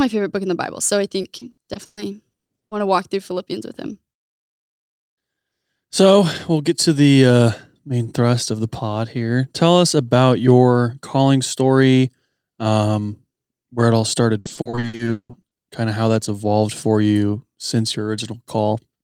my favorite book in the Bible. So I think definitely want to walk through Philippians with him. So we'll get to the uh, main thrust of the pod here. Tell us about your calling story, um, where it all started for you, kind of how that's evolved for you since your original call.